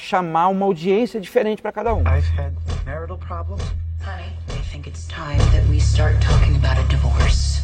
chamar uma audiência diferente para cada um. I've had marital problems. Honey, I think it's time that we start talking about a divorce.